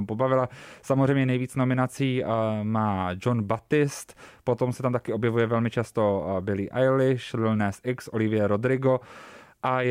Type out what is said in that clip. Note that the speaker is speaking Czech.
pobavila. Samozřejmě nejvíc nominací eh, má John Batist, potom se tam taky objevuje velmi často eh, Billy Eilish, Lil Nas X, Olivia Rodrigo, a